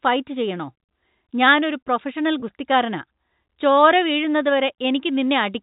Fight ചെയ്യണോ? ഞാൻ ഒരു പ്രൊഫഷണൽ ഗുസ്തിക്കാരനാ! ചോര വീഴുന്നതുവരെ എനിക്ക് നിന്നെ അടിക്കാൻ